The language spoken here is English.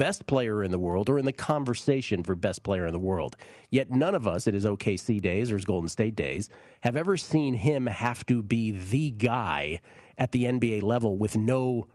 best player in the world or in the conversation for best player in the world. Yet none of us at his OKC days or his Golden State days have ever seen him have to be the guy at the NBA level with no